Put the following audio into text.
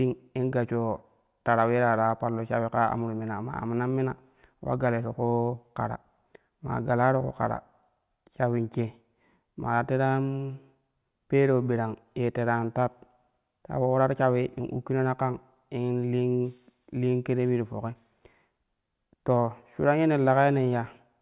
ding in gashsho tarau ye ta ra paulo shawi ka ule amru mina, maa amman mina ula gali ti ku kara maa gala ti ka kara shawin she, maa ta tere an pereu birang ye tere an tata shago ular shawi in ukkina ta kang in liin kerebi ti foki. To shuran ye ne leka nen ya